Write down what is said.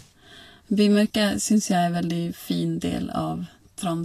Bymarka syns jeg er veldig fin del av Trondheim.